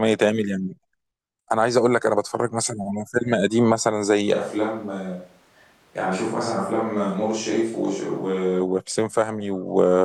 يتعمل يعني انا عايز اقول لك انا بتفرج مثلا على فيلم قديم مثلا زي افلام يعني شوف مثلا افلام نور الشريف وش... و... وحسين فهمي و...